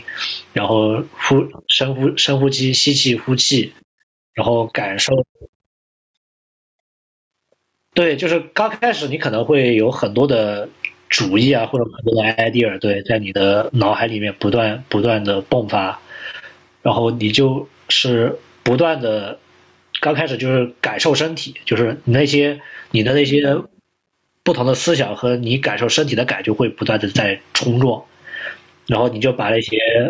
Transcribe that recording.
然后呼深呼深呼吸，吸气呼气，然后感受对，就是刚开始你可能会有很多的主意啊，或者很多的 idea，对，在你的脑海里面不断不断的迸发，然后你就是不断的，刚开始就是感受身体，就是你那些你的那些不同的思想和你感受身体的感觉会不断的在冲撞，然后你就把那些